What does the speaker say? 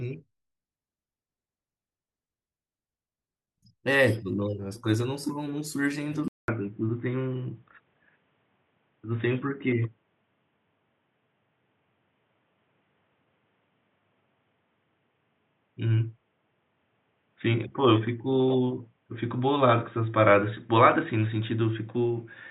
Uhum. É, tipo, não- as coisas não, são- não surgem do nada. Tudo tem um, tudo tem um porquê. Uhum. Sim, pô, eu fico, eu fico bolado com essas paradas. assim, Bolado assim, no sentido, eu fico